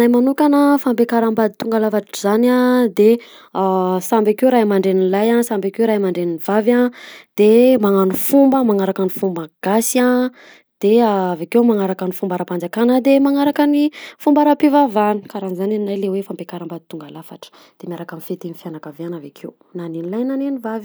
Aminah manokana fampiakaram-bady tonga lafatra zany a de samby akeo ray aman-drenin'y lahy samby akeo ray aman-drenin'y vavy a de magnano fomba magnaraka ny fomba gasy a de avy akeo magnaraka fomba aram-panjakana de magnarakan'ny fomba aram-pivavahana karaha zany ny agnay le hoe fampiakaram-bady tonga lafatra de miaraka mifety amin'ny fianakaviana avy akeo na neny lahy na neny vavy.